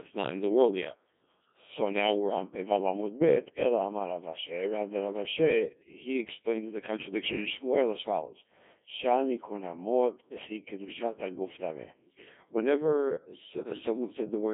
that's not in the world yet. So now we're on Pevav Amud Bet, Ela Amar Rav Ashi. Rather, Rav Ashi, he explains the contradiction in Shmuel as follows. Shani konamot dechi kedushata guf Whenever someone said the